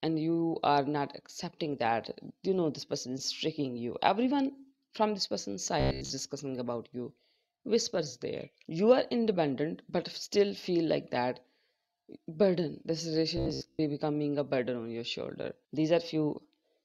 and you are not accepting that. You know this person is tricking you. Everyone from this person's side is discussing about you. Whispers there. You are independent, but still feel like that burden. The situation is becoming a burden on your shoulder. These are few